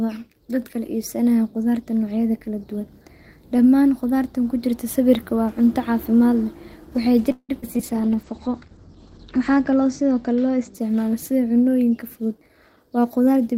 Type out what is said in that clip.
dad kala insanayo qudarta kaladuwan, damaan qudarta kujirto sawirkan wa cunta cafimad leeh wexey jirka sisa nafaqo waxa kalo loisticmala sida cunoyinka wa qudar